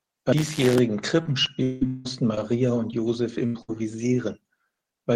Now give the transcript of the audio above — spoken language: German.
Beim diesjährigen Krippenspiel mussten Maria und Joseph improvisieren, weil